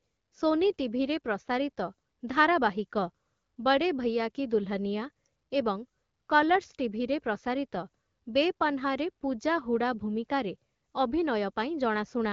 Sony ଟିଭିରେ ପ୍ରସାରିତ ଧାରାବାହିକ 'ବଡ଼େ ଭୈୟା କି ଦୁଲ୍‌ହନିଆ' ଏବଂ କଲର୍ସ ଟିଭିରେ ପ୍ରସାରିତ 'ବେପନାହ୍'ରେ ପୂଜା ହୁଡା ଭୂମିକାରେ ଅଭିନୟ ପାଇଁ ଜଣାଶୁଣା ।